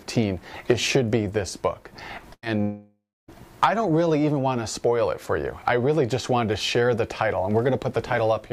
it should be this book. And I don't really even want to spoil it for you. I really just wanted to share the title, and we're going to put the title up